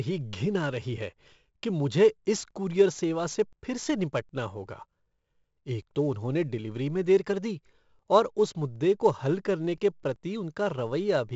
ही घिन आ रही है कि मुझे इस कूरियर सेवा से फिर से निपटना होगा। एक तो उन्होंने डिलीवरी में देर कर दी और उस मुद्दे को हल करने के प्रति उनका रवैया